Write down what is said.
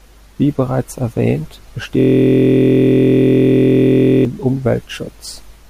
Wir bereits erwähnt, besteht im Umweltschutz.